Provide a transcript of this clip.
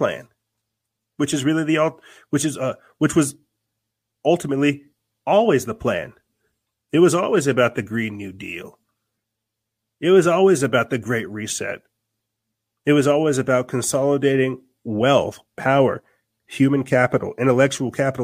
plan, which is really the which is uh, which was ultimately always the plan. It was always about the Green New Deal. It was always about the Great Reset. It was always about consolidating wealth, power, human capital, intellectual capital,